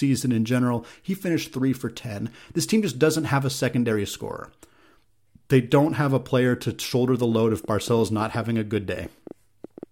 season in general, he finished 3 for 10. This team just doesn't have a secondary scorer. They don't have a player to shoulder the load if Barcelo's not having a good day.